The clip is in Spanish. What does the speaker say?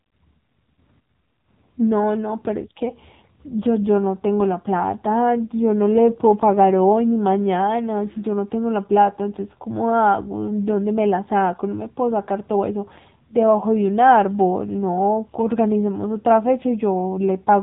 No, no, pero es que yo, yo no tengo la plata, yo no le puedo pagar hoy ni mañana, si yo no tengo la plata, entonces ¿cómo hago? ¿De dónde me la saco? No me puedo sacar todo eso debajo de un árbol, no, organicemos otra fecha y yo le pago